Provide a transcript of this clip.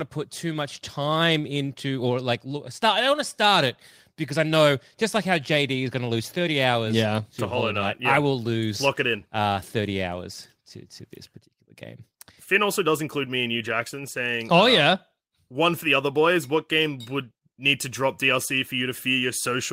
to put too much time into or like look, start. I don't want to start it because I know just like how JD is going to lose 30 hours. Yeah, to Hollow Knight, yeah. I will lose. Lock it in. Uh, 30 hours to, to this particular game. Finn also does include me and you, Jackson, saying, "Oh uh, yeah, one for the other boys. What game would need to drop DLC for you to fear your social